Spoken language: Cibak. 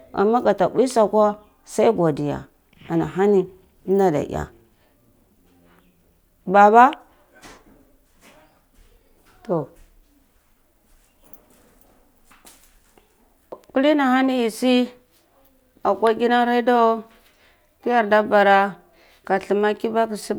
ama gata mbwi sakwa sai gudiya sai godiya ana hani tan da da eh baba toh kuli ni ah hani yi si akwa gidan radio ti yara da bara ka thama kibaku kazi